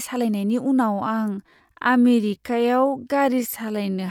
सालायनायनि उनाव आं आमेरिकायाव गारि सालायनो